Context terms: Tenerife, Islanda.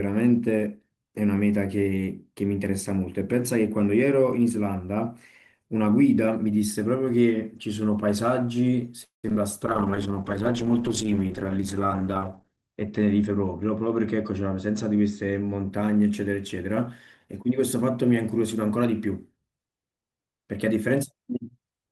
veramente è una meta che, che mi interessa molto. E pensa che quando io ero in Islanda, una guida mi disse proprio che ci sono paesaggi, sembra strano, ma ci sono paesaggi molto simili tra l'Islanda e Tenerife proprio, proprio perché ecco, c'è la presenza di queste montagne, eccetera, eccetera. E quindi questo fatto mi ha incuriosito ancora di più, perché a differenza